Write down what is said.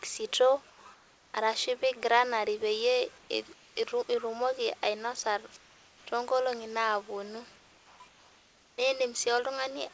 sitoo arashu ipik granary peyie itumoki ainosa tong'oli napuonu. Nidim sii oltung'ani